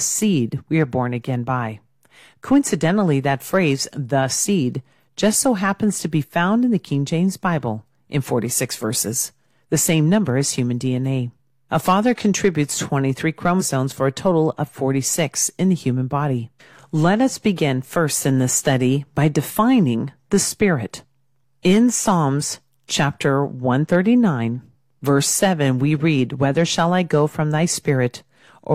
seed we are born again by. Coincidentally, that phrase, the seed, just so happens to be found in the King James Bible in 46 verses, the same number as human DNA. A father contributes 23 chromosomes for a total of 46 in the human body. Let us begin first in this study by defining the Spirit. In Psalms chapter 139, verse 7, we read, Whether shall I go from thy spirit, or